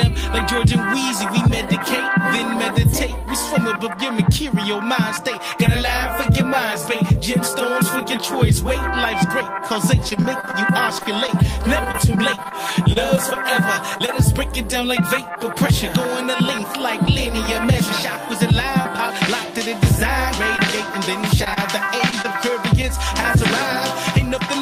up like George and Weezy, we medicate, then meditate. We swim above your mercurial mind state. Got to lie for your minds, babe. Gemstones for your choice. Wait, life's great. Causation making you osculate. Never too late. Love's forever. Let us break it down like vapor pressure. Going to length like linear measure. Shock was a line pop, locked in the design. Radiate and then shine. The age of Aquarius has arrived. Ain't nothing